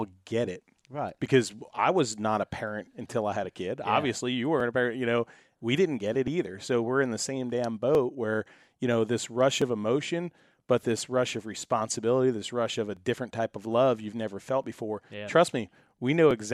get it. Right. Because I was not a parent until I had a kid. Yeah. Obviously, you weren't a parent, you know, we didn't get it either. So we're in the same damn boat where, you know, this rush of emotion, but this rush of responsibility, this rush of a different type of love you've never felt before. Yeah. Trust me, we know